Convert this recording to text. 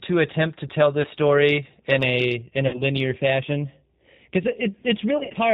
to attempt to tell this story in a in linear fashion? Because it, it's really hard